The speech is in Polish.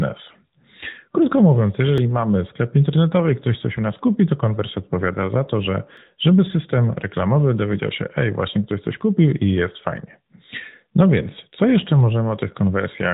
biznesu. Krótko mówiąc, jeżeli mamy sklep internetowy i ktoś coś u nas kupi, to konwersja odpowiada za to, że żeby system reklamowy dowiedział się, ej, właśnie ktoś coś kupił i jest fajnie. No więc, co jeszcze możemy o tych konwersjach